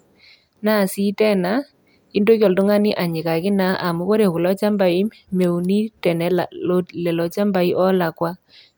naa sii tena intoki oltung'ani anyikaki naa amu ore kulo chambai meuni tenela lelo chambai olakua